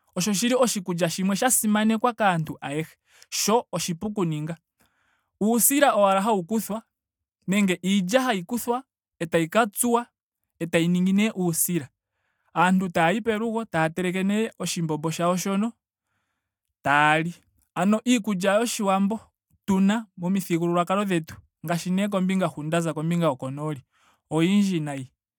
oshi shili oshikulya shimwe sha simanekwa kaantu ayehe. sho oshipu oku ninga. Uusila owala hawu kutha nenge iilya hayi kuthwa etayi ka tsuwa. etayi ningi nee uusila. Aaantu etaayi pelugo taya teleke nee oshimbombo shawo shono. taali. Ano iikulya yoshiwambo tuna momithigululwakalo dhetu ngaashi nee kombinga hu nda za. kombinga yokonooli oyindji nayi.